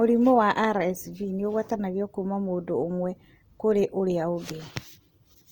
Mũrimũ wa RSV nĩ ũgwatanagio kuma mũndũ ũmwe kũrĩ ũrĩa ũngĩ.